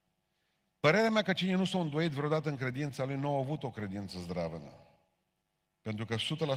Părerea mea că cine nu s-a îndoit vreodată în credința lui nu a avut o credință zdravână. Pentru că